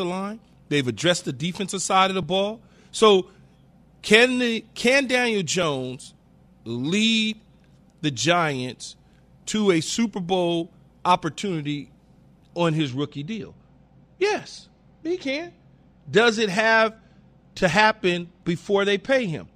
line. They've addressed the defensive side of the ball. So can the, can Daniel Jones lead the Giants to a Super Bowl opportunity on his rookie deal? Yes, he can. Does it have to happen before they pay him.